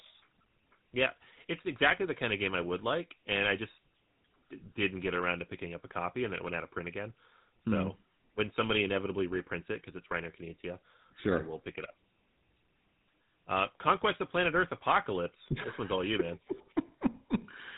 yes. Yeah, it's exactly the kind of game I would like, and I just d- didn't get around to picking up a copy, and then it went out of print again. So mm. when somebody inevitably reprints it because it's Reiner Knizia, sure, we'll pick it up. Uh, Conquest of Planet Earth Apocalypse. This one's all you, man.